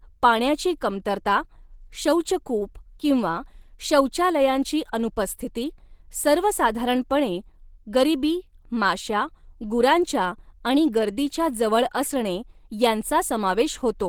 पाण्याची कमतरता, शौचकूप किंवा शौचालयांची अनुपस्थिती, सर्वसाधारणपणे गरिबी, माश्या, गुरांच्या आणि गर्दीच्या जवळ असणे, यांचा समावेश होतो.